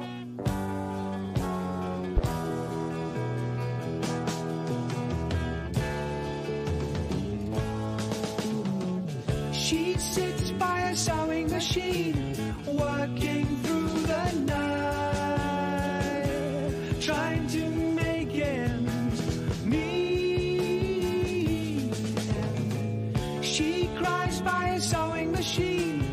sits by a sewing machine, working through the night, trying to make ends meet. She cries by a sewing machine